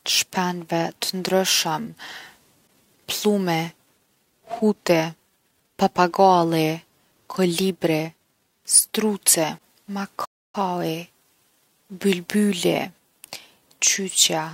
t’shpendve t’ndryshëm, pllumi, huti, papagalli, kolibri, struci, makaui, bylbyli, qyqja,